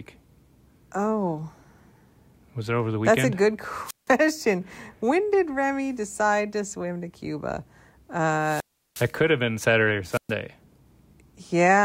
week? Oh, was it over the weekend? That's a good question. When did Remy decide to swim to Cuba? Uh, could have been Saturday or Sunday. Yeah.